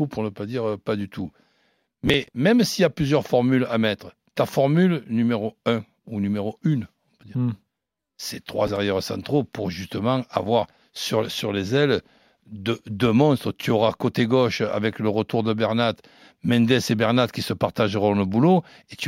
pour ne pas dire pas du tout. Mais même s'il y a plusieurs formules à mettre, ta formule numéro 1 ou numéro 1, hmm. c'est trois arrières centraux pour justement avoir sur, sur les ailes deux, monstres. Tu auras côté gauche avec le retour de Bernat, Mendes et Bernat qui se partageront le boulot, et tu